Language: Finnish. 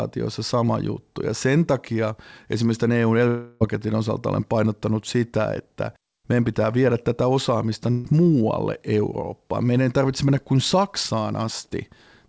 sama juttu. Ja sen takia esimerkiksi tämän EUn elvytyspaketin osalta olen painottanut sitä, että meidän pitää viedä tätä osaamista nyt muualle Eurooppaan. Meidän ei tarvitse mennä kuin Saksaan asti